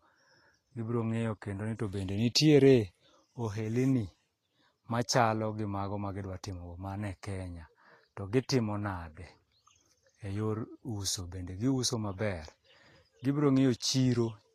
Gibro ng'eyo kendo ni to bende nitiere ohelni ma chalo gi mago ma gidwa timo go mane Kenya to gitimo nade e yor uso. Bende giuso maber, gibro ng'iyo chiro,